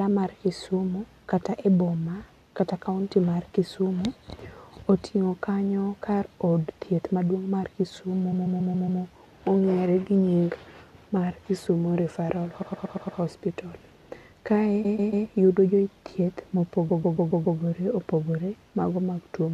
mar Kisumu kata e boma kata kaonti mar Kisumu oting'o kanyo kar od thieth maduong' mar Kisumo mong'ere gi nying mar Kisumu referal hospita. Kae yudo jothieth mopogore opogore mago mag tuo